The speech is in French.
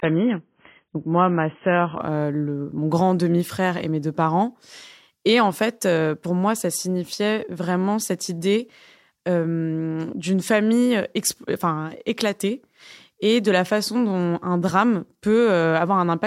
famille. Donc moi, ma sœur, euh, mon grand demi-frère et mes deux parents. Et en fait, pour moi, ça signifiait vraiment cette idée euh, d'une famille enfin, éclatée et de la façon dont un drame peut euh, avoir un impact